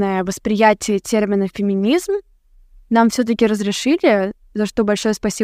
восприятие термина «феминизм», нам все-таки разрешили, за что большое спасибо